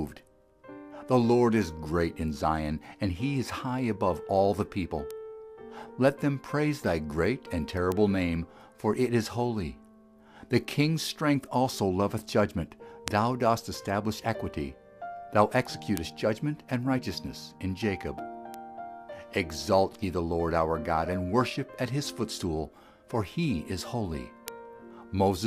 The Lord is great in Zion, and he is high above all the people. Let them praise thy great and terrible name, for it is holy. The king's strength also loveth judgment. Thou dost establish equity. Thou executest judgment and righteousness in Jacob. Exalt ye the Lord our God, and worship at his footstool, for he is holy. Moses